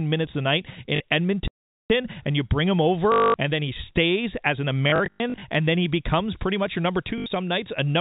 minutes a night in Edmonton, and you bring him over, and then he stays as an American. American, and then he becomes pretty much your number two, some nights a number